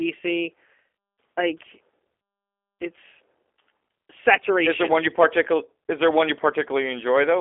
dc like it's saturation is there one you particular is there one you particularly enjoy though